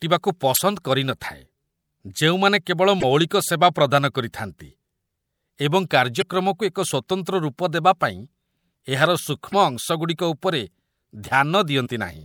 ଭେଟିବାକୁ ପସନ୍ଦ କରିନଥାଏ ଯେଉଁମାନେ କେବଳ ମୌଳିକ ସେବା ପ୍ରଦାନ କରିଥାନ୍ତି, ଏବଂ କାର୍ଯ୍ୟକ୍ରମକୁ ଏକ ସ୍ୱତନ୍ତ୍ର ରୂପ ଦେବା ପାଇଁ ଏହାର ସୂକ୍ଷ୍ମ ଅଂଶଗୁଡ଼ିକ ଉପରେ ଧ୍ୟାନ ଦିଅନ୍ତି ନାହିଁ।